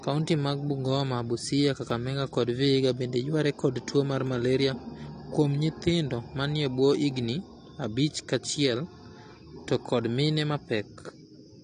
Kaunti mag Bungoma, Busia, Kakamega kod Vihiga bende yware kod tuo mar malari akuom nyithindo manie bwo higni abich kaachiel to kod mine mapek.